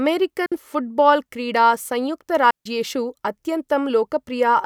American football क्रीडा संयुक्त राज्येषु अत्यन्तं लोकप्रिया